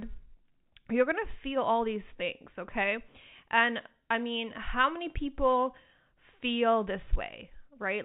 you're going to feel all these things, okay? And I mean, how many people feel this way, right?